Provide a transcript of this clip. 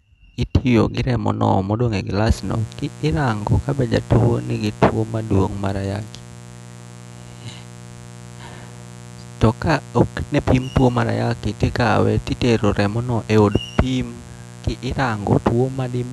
itiyo gi remono madong' e glassno kirango ka be jatuo be nigi tuo maduong' marayaki, to ka ok ne opim tuwo mar ayaki to ikawe to itero remono e od pim kirango' tuwo manibede